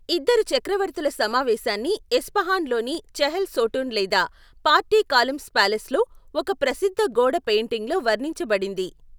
ఇద్దరు చక్రవర్తుల సమావేశాన్ని ఎస్ఫహాన్లోని చెహెల్ సోటూన్ లేదా ఫార్టీ కాలమ్స్ ప్యాలెస్లో ఒక ప్రసిద్ధ గోడ పెయింటింగ్లో వర్ణించబడింది.